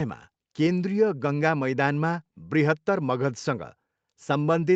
केन्द्रीय गङ्गा मैदानमा बृहत्तर मगधसँग सम्बन्धित